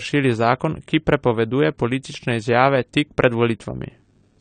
kršili zakon, ki prepoveduje politične izjave tik pred volitvami.